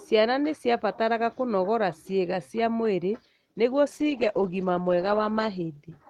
Ciana nĩciabataraga kũnogora cĩiga cia mwĩrĩ nĩguo cigĩe ũgima mwega wa mahĩndĩ.